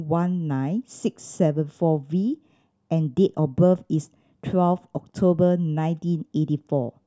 one nine six seven four V and date of birth is twelve October nineteen eighty four